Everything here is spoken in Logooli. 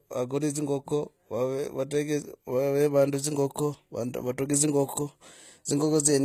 vakuri, dzingoko vove, vatege vahe vandu dzingoko vatugi, dzingoko, dzingoko